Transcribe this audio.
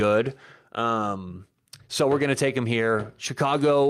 good. Um, so we're going to take them here. Chicago